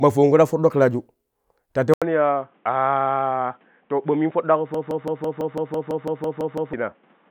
ma towongo to faɗɗo kiraju ta tewani yaa aaa to bo min faddaƙo foƙi rina